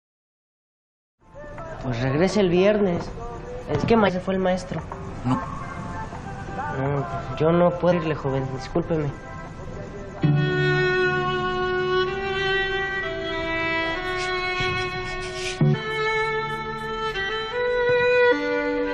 Pues regrese el viernes. Es que mañana se fue el maestro. ¿No No, pues yo no puedo abrirle, joven. Discúlpeme.